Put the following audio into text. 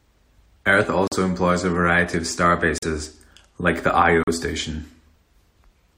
Earth also employs a variety of starbases, like the Io station.